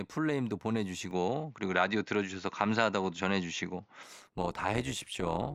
풀네임도 보내주시고, 그리고 라디오 들어주셔서 감사하다고도 전해주시고, 뭐 다 해주십시오.